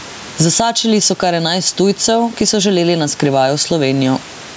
Zasačili so kar enajst tujcev, ki so želeli na skrivaj v Slovenijo.